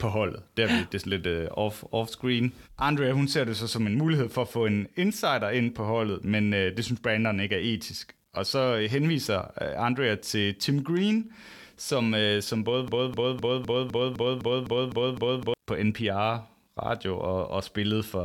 på holdet. Der er det er lidt uh, off, off-screen. Andrea, hun ser det så som en mulighed for at få en insider ind på holdet, men uh, det synes Brandon ikke er etisk. Og så øh, henviser uh, Andrea til Tim Green, som, uh, som både på NPR radio og, og spillede for